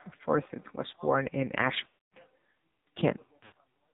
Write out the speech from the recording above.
Forsyth was born in Ashford, Kent.